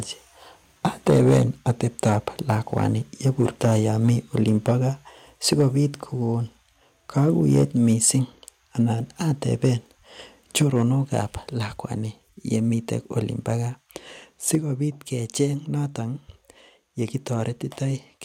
ateben atebtap lakuani yeburtai yaamiten Olin bo kaa. Sikobit kokon kaguyet missing anan ateben choronokab lakuani yemiten en olimbo kaasikobit kecheng noton ih ye kitaretitoi